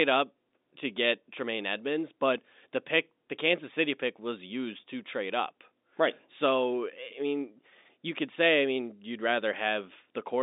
up to get Tremaine Edmunds, but the pick the Kansas City pick was used to trade up. Right. So, I mean, you could say, I mean, you'd rather have the